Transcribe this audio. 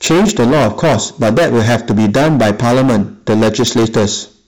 change the law of course but that will have to be done by Parliament the legislators